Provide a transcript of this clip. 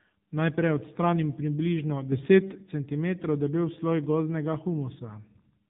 Najprej odstranim približno deset centimetrov debel sloj gozdnega humusa.